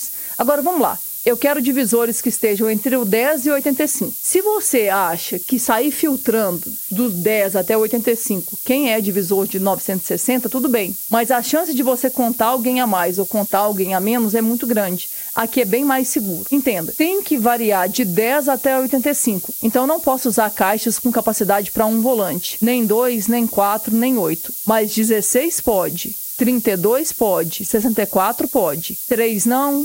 Agora vamos lá eu quero divisores que estejam entre o 10 e o 85. Se você acha que sair filtrando dos 10 até o 85, quem é divisor de 960, tudo bem. Mas a chance de você contar alguém a mais ou contar alguém a menos é muito grande. Aqui é bem mais seguro. Entenda, tem que variar de 10 até 85. Então não posso usar caixas com capacidade para um volante, nem 2, nem 4, nem 8. Mas 16 pode, 32 pode, 64 pode, 3 não,